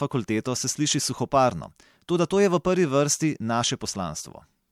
fakulteto se sliši suhoparno, toda to je v prvi vrsti naše poslanstvo.